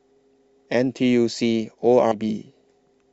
N T U C O R B